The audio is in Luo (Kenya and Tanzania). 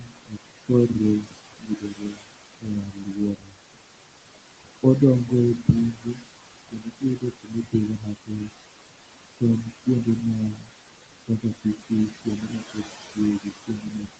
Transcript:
ok thor yudre e aluora. Odongo e bunge kendo kiyudo kuma ipidhe matin, to e kuonde ma kaka Kisii, kuonde ma koth chweye, kuonde ma chieng'